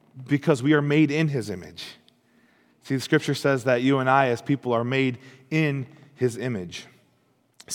because we are made in his image. See, the scripture says that you and I, as people, are made in his image.